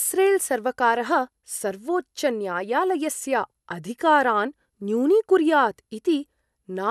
इस्रेल्सर्वकारः सर्वोच्चन्यायालयस्य अधिकारान् न्यूनीकुर्यात् इति